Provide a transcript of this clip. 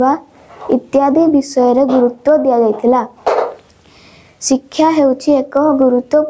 ଇତ୍ୟାଦି ବିଷୟରେ ଗୁରୁତ୍ୱ ଦିଆଯାଇଥିଲା ଶିକ୍ଷା ହେଉଛି ଏକ ଗୁରୁତ୍ୱପୂର୍ଣ୍ଣ